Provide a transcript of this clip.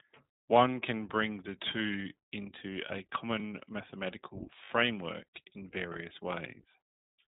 One can bring the two into a common mathematical framework in various ways.